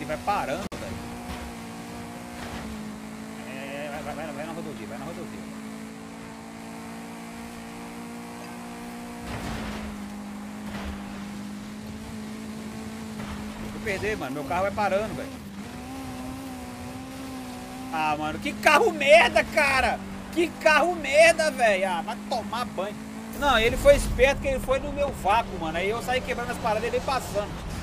vai parando, velho. É, vai, vai, vai, vai na rodovia, vai na rodovia. perder, mano. Meu carro vai parando, velho. Ah, mano, que carro merda, cara! Que carro merda, velho! Ah, vai tomar banho. Não, ele foi esperto que ele foi no meu vácuo, mano. Aí eu saí quebrando as paradas e ele veio passando.